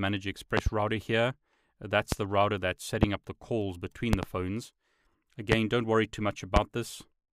Manager Express router here. That's the router that's setting up the calls between the phones. Again, don't worry too much about this.